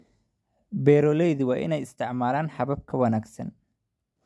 Beeralayda waa inay isticmaalaan habab ka wanaagsan